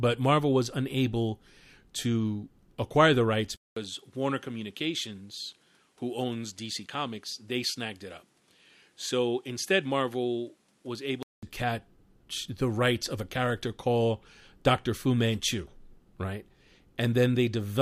But Marvel was unable to acquire the rights because Warner Communications, who owns DC Comics, they snagged it up. So instead, Marvel was able to cat the rights of a character called Dr. Fu Manchu, right? And then they developed